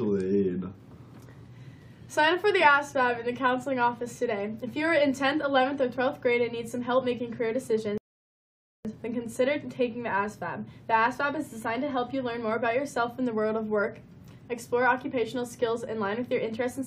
aid. Sign up for the ASVAB in the counseling office today. If you are in 10th, 11th, or 12th grade and need some help making career decisions, then consider taking the ASVAB. The ASVAB is designed to help you learn more about yourself in the world of work, Explore occupational skills in line with your interests and